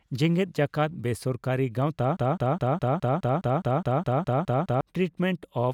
ᱡᱮᱜᱮᱫ ᱡᱟᱠᱟᱛ ᱵᱮᱥᱚᱨᱠᱟᱨᱤ ᱜᱟᱣᱛᱟ ᱴᱨᱤᱴᱢᱮᱱᱴ ᱚᱯᱷ